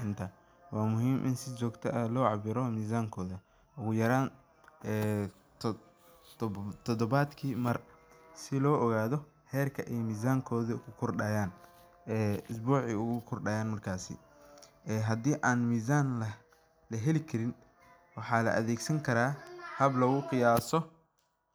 mizankooda, si loo ogaado heerka kordinka, waxaa laqiyaasa